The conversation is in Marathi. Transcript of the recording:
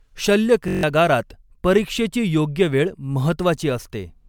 शल्यक्रियागारात परीक्षेची योग्य वेळ महत्त्वाची असते.